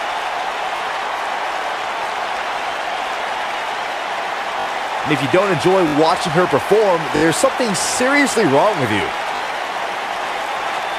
And if you don't enjoy watching her perform, there's something seriously wrong with you.